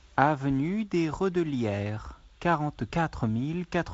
Avenue des Redellières, quarante-quatre mille quatre